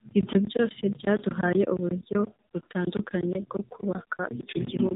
Ibyo byose byaduhaye uburyo butandukanye bwo kubaka iki gihugu